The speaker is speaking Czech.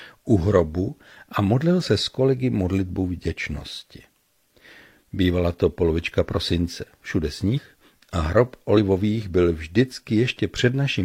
u hrobu a modlil se s kolegy modlitbu vděčnosti. Bývala to polovička prosince, všude sníh a hrob olivových byl vždycky ještě před naším